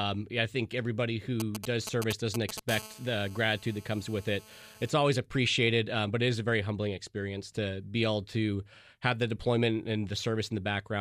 Um, I think everybody who does service doesn't expect the gratitude that comes with it. It's always appreciated, um, but it is a very humbling experience to be able to have the deployment and the service in the background,